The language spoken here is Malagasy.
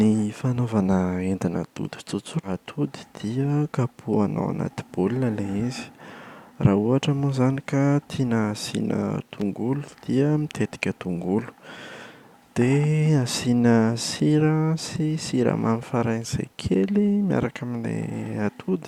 Ny fanaovana endin’atody tsotsotra atody dia kapohana anaty baolina ilay izy. Raha ohatra moa izany ka tiana asiana tongolo dia mitetika tongolo. Dia asiana sira sy siramamy faran’izay kely miaraka amin’ilay atody.